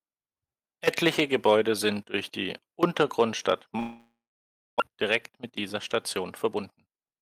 Etliche Gebäude sind durch die "Untergrundstadt direkt mit dieser Station verbunden.